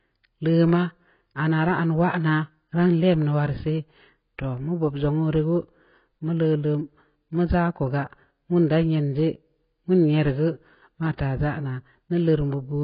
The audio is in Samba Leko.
le ma ana ra ana wamma ra lemmna waru sri to ma guug za wuru gue mu lu la mu ndza koga'a wun dan yin nzii wun ye u gue mata nza na'a wu lar bubbu